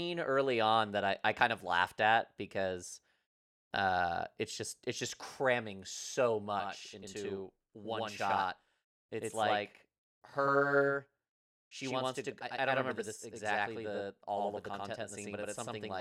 early on that i i kind of laughed at because uh it's just it's just cramming so much into one shot it's like her she wants to I, I don't remember this exactly the all of the content in the scene but it's something like